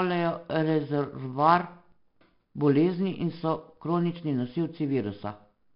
rezervoar bolezni in so kronični nosilci virusa.